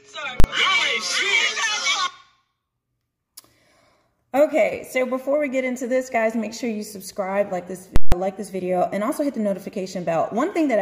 Okay, so before we get into this, guys, make sure you subscribe, like this, uh, like this video, and also hit the notification bell. One thing that